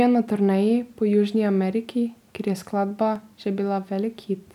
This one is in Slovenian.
je na turneji po Južni Ameriki, kjer je skladba že bila velik hit.